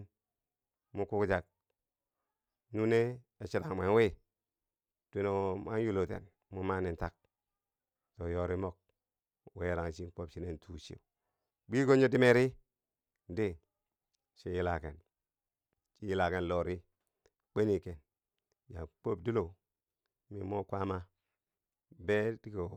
mo kukchak nune a chutang mwen wii dweneko wo mwan yiloten mo manin tak, chwo yori mok werang chi, kwoob chinen tuu chiu, bweko nyo dimeri di chi yilaken, chi yilanken lohri di kweni ken yaa kwoob dilo mi mo kwaama be dige wo